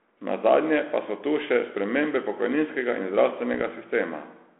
Nazadnje pa so tu še spremembe pokojninskega in zdravstvenega sistema.